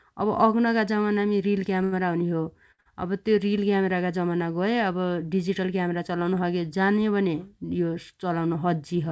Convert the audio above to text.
। अब अग्नगा जमानामी रिल क्यामरा हुन्योछ्यो । अब त्यो रिल क्यामरागा जमाना गया अब डिजिटल क्यामरा चलाउन सगे जान्यो भने यो चलाउनो सज्जी छ